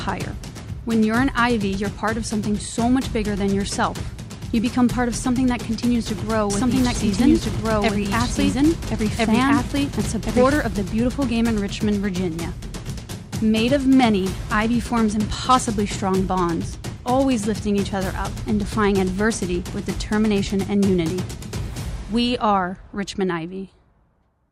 higher. When you're an Ivy, you're part of something so much bigger than yourself. You become part of something that continues to grow with each season, every athlete, every fan and supporter of the beautiful game in Richmond, Virginia. Made of many, Ivy forms impossibly strong bonds, always lifting each other up and defying adversity with determination and unity. We are Richmond Ivy.